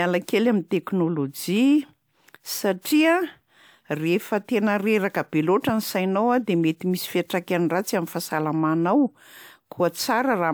miala kely am'teknôlôjia satria rehefa tena reraka be loatra ny sainao a de mety misy fiantraikany ratsy am'fahasalamanao koa tsara raha